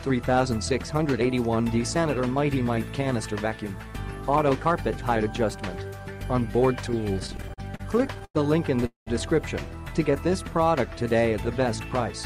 S3681D Sanitaire Mighty Mite Canister Vacuum Auto Carpet Height Adjustment Onboard Tools Click the link in the description to get this product today at the best price.